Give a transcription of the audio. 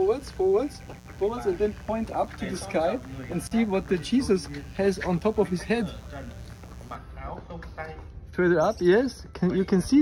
forwards, forwards, forwards, and then point up to the sky and see what the Jesus has on top of his head. Further up, yes, can, you can see